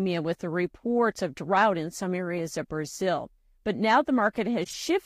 with the reports of drought in some areas of Brazil. But now the market has shifted